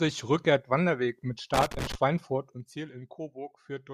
Friedrich-Rückert-Wanderweg mit Start in Schweinfurt und Ziel in Coburg führt